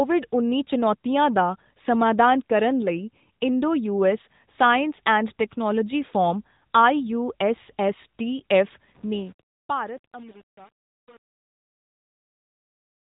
Covid ਉੱਨੀ ਚੁਣੌਤੀਆਂ ਦਾ ਸਮਾਧਾਨ ਕਰਨ ਲਈ Indo U S science and technology forum I U S S T F ਨੇ ਭਾਰਤ ਅਮਰੀਕਾ ਵਰਚੂਅਲ ਨੈੱਟਵਰਕ ਨੂੰ ਹੁਲਾਰਾ ਦਿੱਤਾ